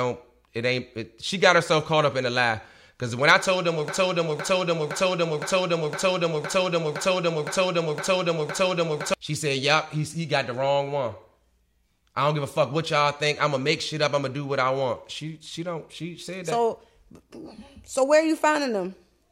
don't. It ain't. It, she got herself caught up in a lie. Because when I told them what She said, "Yep, he he got the wrong one." I don't give a fuck what y'all think. I'm gonna make shit up. I'm gonna do what I want. She she don't she said that. So so where are you finding them?